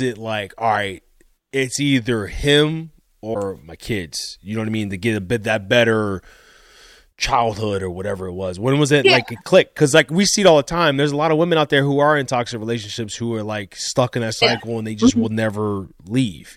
it like all right, it's either him or my kids, you know what I mean, to get a bit that better childhood or whatever it was. When was it yeah. like a click Because like we see it all the time. There's a lot of women out there who are in toxic relationships who are like stuck in that cycle yeah. and they just mm-hmm. will never leave.